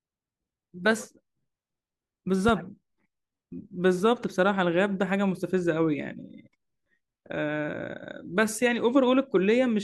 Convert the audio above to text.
بس بالظبط بالظبط بصراحه الغياب ده حاجه مستفزه قوي يعني آه بس يعني اوفر اول الكليه